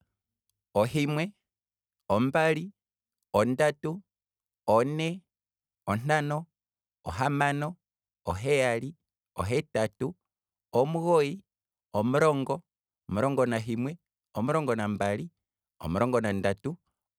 ohimwe, ombali, ondatu, one, ontano, ohamano, oheyali, ohetatu, omugoyi, omulongo, omulongo nahimwe, omulongo nambali, omulongo nandati,